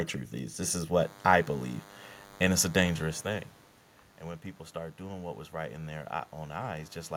truth is. This is what I believe. And it's a dangerous thing. And when people start doing what was right in their uh, own eyes, just